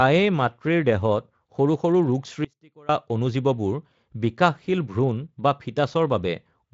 প্ৰায়ে মাতৃৰ দেহত সৰু সৰু ৰোগ সৃষ্টি কৰা অণুজীৱবোৰ বিকাশশীল ভ্ৰূণ বা ফিটাছৰ বাবে